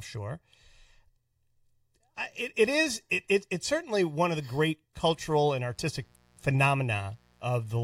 offshore. I, it, it is it, it it's certainly one of the great cultural and artistic phenomena of the